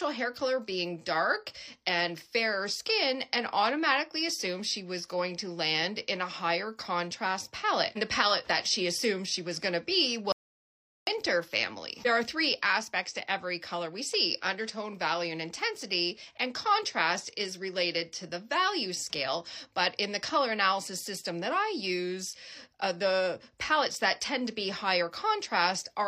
hair color being dark and fairer skin and automatically assumed she was going to land in a higher contrast palette. And the palette that she assumed she was going to be was winter family. There are three aspects to every color we see, undertone, value, and intensity, and contrast is related to the value scale. But in the color analysis system that I use, uh, the palettes that tend to be higher contrast are